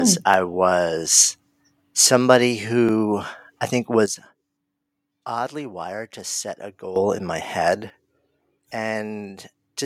mm. I was somebody who I think was oddly wired to set a goal in my head. And to